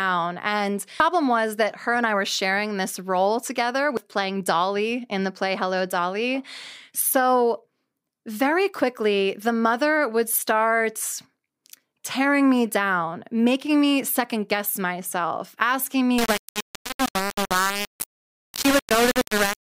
down. And problem was that her and I were sharing this role together. We both playing Dolly in the play Hello Dolly. So, very quickly, the mother would start tearing me down, making me second guess myself, asking me, like, did you even learn the lines? She would go to the